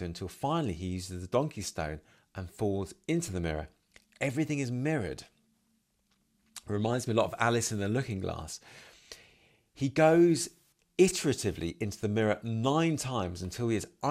until finally he uses the donkey stone and falls into the mirror. Everything is mirrored reminds me a lot of Alice in the Looking Glass. He goes iteratively into the mirror nine times until he is